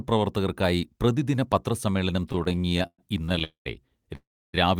പ്രവർത്തകർക്കായി പ്രതിദിന പത്ര സമ്മേളനം തുടങ്ങിയ ഇന്നലെ രാവിലെ